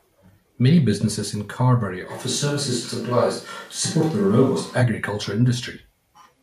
Many businesses in Carberry offer services and supplies to support the robust agriculture industry.